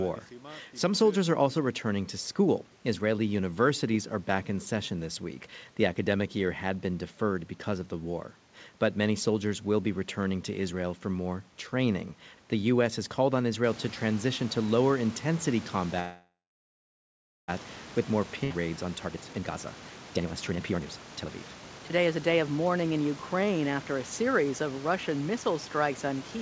war. Some soldiers are also returning to school. Israeli universities are back in session this week. The academic year had been deferred because of the war. But many soldiers will be returning to Israel for more training. The U.S. has called on Israel to transition to lower intensity combat with more pinpointed raids on targets in Gaza. Daniel Estrin, NPR News, Tel Aviv. Today is a day of mourning in Ukraine after a series of Russian missile strikes on Kyiv